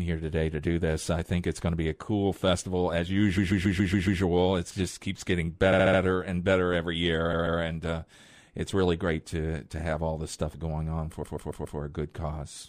here today to do this. I think it's going to be a cool festival as usual. It just keeps getting better and better every year, and uh, it's really great to to have all this stuff going on for a good cause.